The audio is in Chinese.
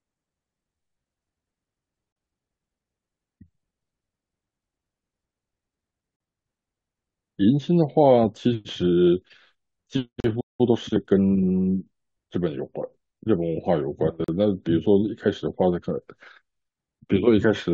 迎新的话，其实几乎都是跟日本有关、日本文化有关的。那比如说一开始的话，那个，比如说一开始